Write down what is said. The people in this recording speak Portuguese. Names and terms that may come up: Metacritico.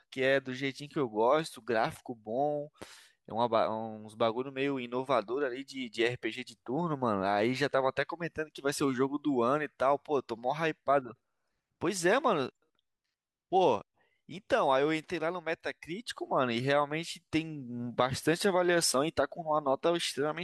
que é do jeitinho que eu gosto, gráfico bom, é uma ba- uns bagulho meio inovador ali de, de RPG de turno, mano. Aí já tava até comentando que vai ser o jogo do ano e tal, pô, tô mó hypado. Pois é, mano, pô. Então, aí eu entrei lá no Metacritico, mano, e realmente tem bastante avaliação e tá com uma nota extremamente